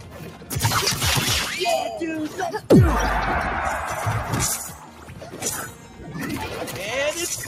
Yeah, dude, let's do it!